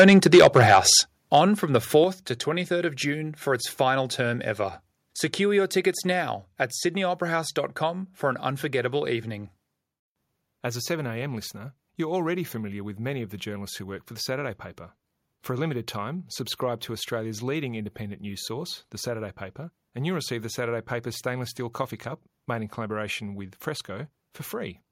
to the Opera House on from the 4th to 23rd of June for its final term ever. Secure your tickets now at sydneyoperahouse.com for an unforgettable evening. As a 7am listener, you're already familiar with many of the journalists who work for the Saturday paper. For a limited time, subscribe to Australia's leading independent news source, the Saturday paper, and you'll receive the Saturday paper's stainless steel coffee cup, made in collaboration with Fresco, for free.